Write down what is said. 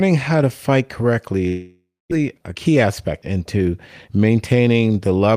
how to fight correctly really a key aspect into maintaining the love